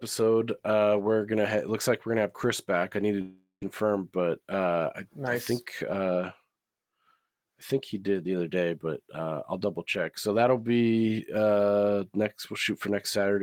episode, uh, we're gonna ha- looks like we're gonna have Chris back. I need to confirm, but uh, I, nice. I think uh, I think he did the other day, but uh, I'll double check. So that'll be uh, next. We'll shoot for next Saturday